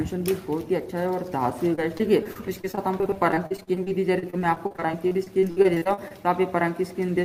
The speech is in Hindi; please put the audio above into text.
एनिमेशन भी बहुत ही अच्छा है और धासु है ठीक है उसके साथ हमको परंग की स्किन भी दी जा रही है तो मैं आपको परंग की भी स्किन दिखा देता हूँ तो आप ये परंग की स्किन दे